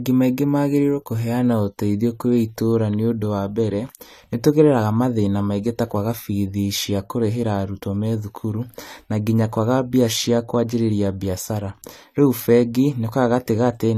maingĩ magĩrĩirwo kũheana ũteithio kwĩ itũra nĩũndũ wa mbere, nĩtũgeraraga mathĩna maingi ta kwaga bithi cia kũrĩhĩra arutwo me thukuru, na nginya kwaga mbia cia kwanjĩrĩria mbiacara, rĩu bengi nĩyũkaga gatagatĩ